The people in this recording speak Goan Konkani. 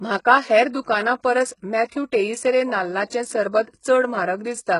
म्हाका हेर दुकानां परस मॅथ्यू टेइसेरे नाल्लाचें सरबत चड म्हारग दिसता